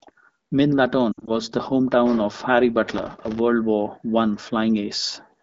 Minlaton was the home town of Harry Butler, a World War One flying ace.